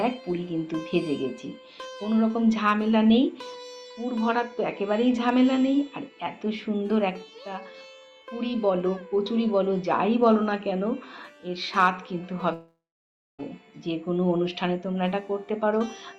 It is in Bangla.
এক পুরি কিন্তু ভেজে গেছি কোনো রকম ঝামেলা নেই পুর ভরার তো একেবারেই ঝামেলা নেই আর এত সুন্দর একটা পুরি বলো কচুরি বলো যাই বলো না কেন এর স্বাদ কিন্তু হবে যে কোনো অনুষ্ঠানে তোমরা এটা করতে পারো